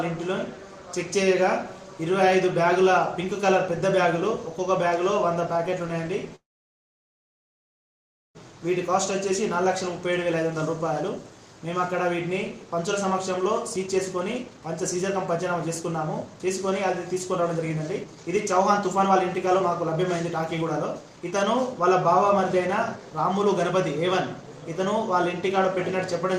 ఇంటిలో చెక్ చేయగా ఇరవై ఐదు బ్యాగుల పింక్ కలర్ పెద్ద బ్యాగులు ఒక్కొక్క బ్యాగులో వంద ప్యాకెట్లు ఉన్నాయండి వీటి కాస్ట్ వచ్చేసి నాలుగు లక్షల ముప్పై ఏడు వేల ఐదు వందల రూపాయలు మేము అక్కడ వీటిని పంచుల సమక్షంలో సీజ్ చేసుకొని పంచ సీజర్కం పంచనామా చేసుకున్నాము చేసుకొని అది తీసుకొని రావడం జరిగిందండి ఇది చౌహాన్ తుఫాన్ వాళ్ళ ఇంటికాలో మాకు లభ్యమైంది టాకీగూడలో ఇతను వాళ్ళ బావ మరిది అయిన రాములు గణపతి ఏవన్ ఇతను వాళ్ళ ఇంటికాడ పెట్టినట్టు చెప్పడం